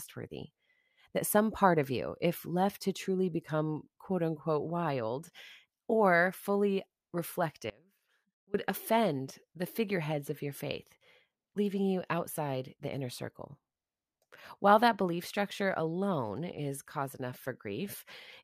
untrustworthy. That some part of you, if left to truly become quote unquote wild or fully reflective, would offend the figureheads of your faith, leaving you outside the inner circle. While that belief structure alone is cause enough for grief,